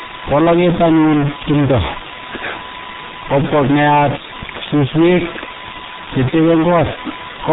kwo loket anyun tumto, kwa pkong'eat susweek che tekeen koot,